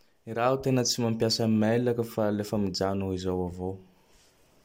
I raho tena tsy mampiasa Mailaka fa lefa mijano izao avao.